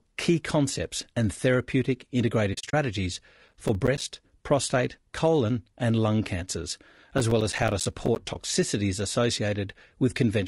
key concepts and therapeutic integrative strategies for breast, prostate, colon, and lung cancers, as well as how to support toxicities associated with conventional